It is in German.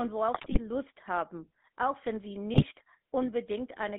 und worauf Sie Lust haben, auch wenn Sie nicht unbedingt eine